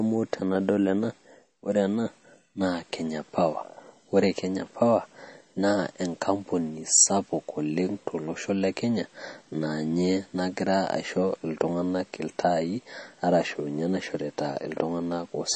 tenadol ena , ore ena naa kenya power ore kenya power naa enkampuni sapuk oleng to losho le kenya naa ninye nagira isho iltung`anak iltaai arashu ninye naishorita iltung`anak